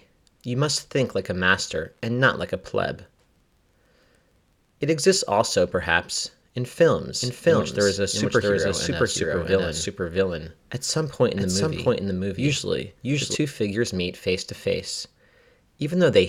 you must think like a master and not like a pleb. It exists also, perhaps, in films in which there is a superhero and a supervillain. At some point in the movie, usually, the two figures meet face to face. Even though they